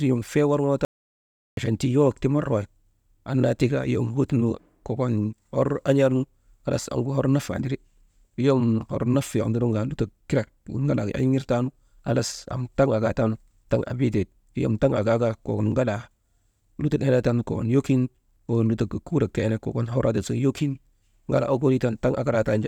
suŋun hor fee worŋootanu, achan tii yowok ti marra waahit, annaa tika yom hut nu kokon hor an̰arnu halas amgu hor nafe andiri, yom hor nafi ondoroŋka lutok kirak, ŋalaa aygirtaanu, halas am taŋ akaataanu abiiteeti, yom taŋ akaaka kokon ŋalaa lutok enee taanu kokon yokoyin, kokon lutok kuurak kaa ene kokon yokoyin ŋalaa okooriitan taŋ akaraatanu enji